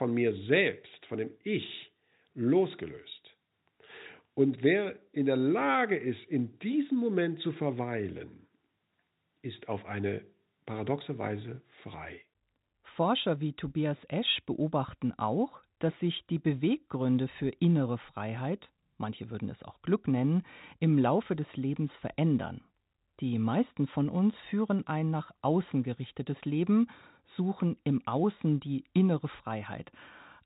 von mir selbst, von dem Ich, losgelöst. Und wer in der Lage ist, in diesem Moment zu verweilen, ist auf eine paradoxe Weise frei. Forscher wie Tobias Esch beobachten auch, dass sich die Beweggründe für innere Freiheit, manche würden es auch Glück nennen, im Laufe des Lebens verändern. Die meisten von uns führen ein nach außen gerichtetes Leben, suchen im Außen die innere Freiheit.